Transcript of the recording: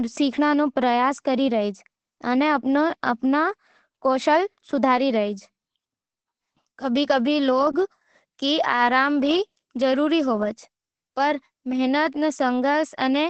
सीखण रो प्रयास करूं अने अपन कौशल सुधारूं। कभी-कभी लागे कि आराम भी जरूरी होवे, पर मेहनत सै संतोष अने